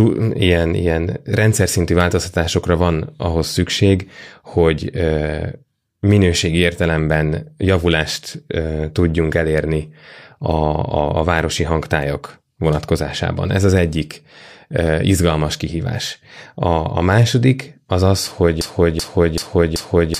ilyen, ilyen rendszer szintű változtatásokra van ahhoz szükség, hogy ö, minőségi értelemben javulást ö, tudjunk elérni a, a, a városi hangtájak vonatkozásában. Ez az egyik ö, izgalmas kihívás. A, a második az az, hogy